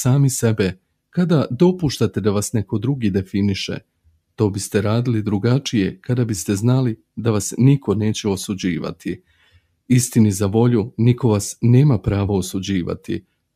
sami sebe kada dopuštate da vas neko drugi definiše – to biste radili drugačije kada biste znali da vas niko neće osuđivati. Istini za volju niko vas nema pravo osuđivati.